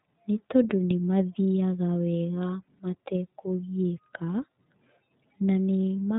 nĩ tondũ nĩ mathiaga wega matekũgiĩka, na nĩ